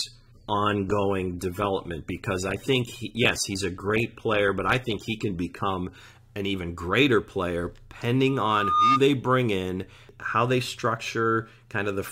ongoing development because I think, he, yes, he's a great player, but I think he can become an even greater player depending on who they bring in, how they structure kind of the